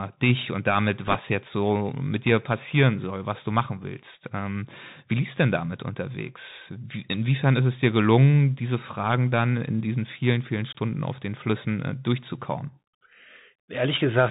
dich und damit, was jetzt so mit dir passieren soll, was du machen willst. Ähm, wie liest denn damit unterwegs? Wie, inwiefern ist es dir gelungen, diese Fragen dann in diesen vielen, vielen Stunden auf den Flüssen äh, durchzukauen? Ehrlich gesagt